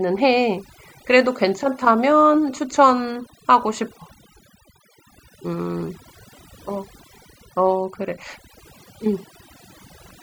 해. 그래도 괜찮다면 추천하고 싶어. 음, 어, 어, 그래. 음,